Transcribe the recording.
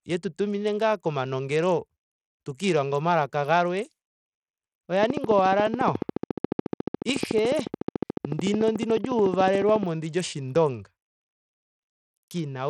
yetu tumine ngaa komanongelo tuka ilonge omalaka galwe. oya ninga owala nawa. ihe ndino ndino lyuuvalelwa mo ndi lyoshindonga kandi na